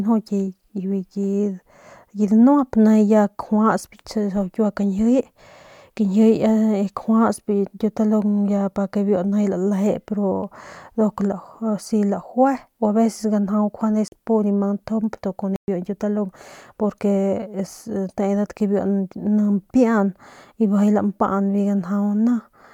ki danuap ni ya kjuasp bi kiua kañjiy kañjiy kjuasp biu ñkiutalung ya biu lalejep ru nduk asi lajue o aveces ganjau nkjuande nip mang ntjump kun nibiu ñkiutalung porque es tedat ke biu ni mpian y bijiy lampan biu ganjau ni